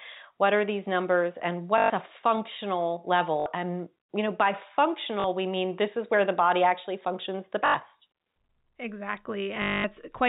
what are these numbers and what's a functional level. And, you know, by functional, we mean this is where the body actually functions the best. Exactly. And that's quite